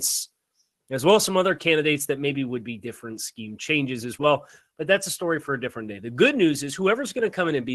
as well as some other candidates that maybe would be different scheme changes as well. But that's a story for a different day. The good news is whoever's going to come in and be